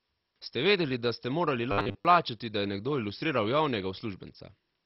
Ste vedeli, da ste morali lani plačati, da je nekdo ilustriral javnega uslužbenca?